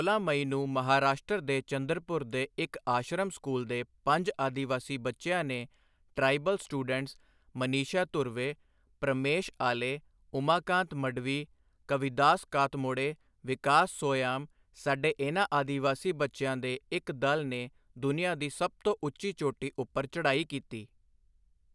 ਮਈ ਨੂੰ ਮਹਾਂਰਾਸ਼ਟਰ ਦੇ ਚੰਦਰਪੁਰ ਦੇ ਇੱਕ ਆਸ਼ਰਮ ਸਕੂਲ ਦੇ ਪੰਜ ਆਦਿਵਾਸੀ ਬੱਚਿਆਂ ਨੇ ਟਰਾਈਬਲ ਸਟੂਡੈਂਟਸ ਮਨੀਸ਼ਾ ਧੁਰਵੇ, ਪ੍ਰਮੇਸ਼ ਆਲੇ, ਉਮਾਕਾਂਤ ਮਡਵੀ, ਕਵਿਦਾਸ ਕਾਤਮੋੜੇ, ਵਿਕਾਸ ਸੋਯਾਮ, ਸਾਡੇ ਇਨ੍ਹਾਂ ਆਦਿਵਾਸੀ ਬੱਚਿਆਂ ਦੇ ਇੱਕ ਦਲ ਨੇ ਦੁਨੀਆਂ ਦੀ ਸਭ ਤੋਂ ਉੱਚੀ ਚੋਟੀ ਉੱਪਰ ਚੜ੍ਹਾਈ ਕੀਤੀ।